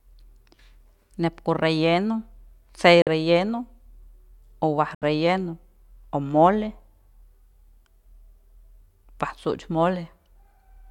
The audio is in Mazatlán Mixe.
Neyn ko'o relleno, t'sey relleno o waj relleno, o mole, waj t'such mole.